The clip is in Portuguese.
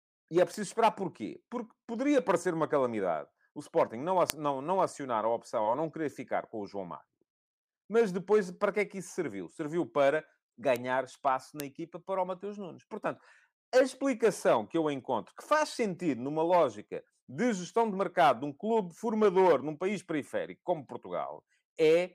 E é preciso esperar porquê? Porque poderia parecer uma calamidade o Sporting não, não, não acionar a opção ou não querer ficar com o João Mário mas depois, para que é que isso serviu? Serviu para ganhar espaço na equipa para o Mateus Nunes. Portanto, a explicação que eu encontro, que faz sentido numa lógica de gestão de mercado de um clube formador num país periférico como Portugal, é